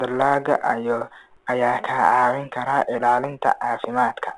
dalagga ayaa kaa caawin kara ilaalinta caafimaadka.